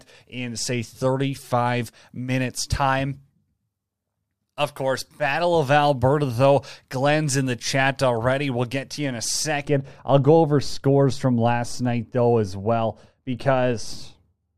in, say, 35 minutes' time. Of course, Battle of Alberta, though. Glenn's in the chat already. We'll get to you in a second. I'll go over scores from last night, though, as well, because